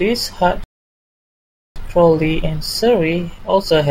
this Heart Crawley and Surrey also has